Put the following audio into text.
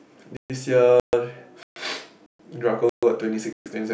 this year we are go lot to need sixteen seven